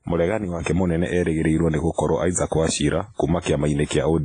Mũregani wake mũnene erĩgĩrĩirwo nĩ gũkorwo Isiac Wachira, kuuma kĩama-inĩ kĩa